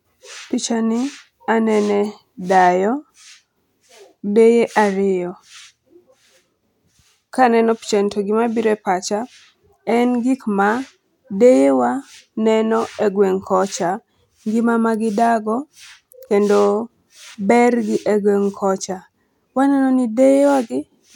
Picha ni anene dayo deye ariyo. Kaneno picha ni to gima bire pacha en gik ma deye wa neno e gweng' kocha, ngima ma gidago kendo ber gi e gweng' kocha. Waneno ni deyewa gi